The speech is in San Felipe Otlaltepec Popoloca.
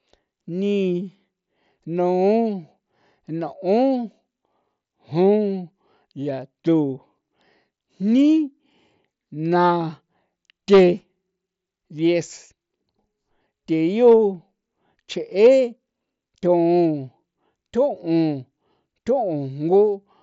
ni, nu, n'on, jon, yatu, jni, naa, the, diez, theyu, ch'e, thoun, thoun, thoun jngu,